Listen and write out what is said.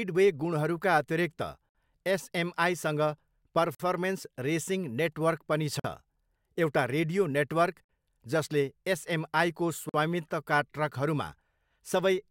गुणहरूका अतिरिक्त एसएमआईसँग performance racing network पनि छ, एउटा रेडियो नेटवर्क जसले एसएमआईको स्वामित्वका ट्र्याकहरूमा सबै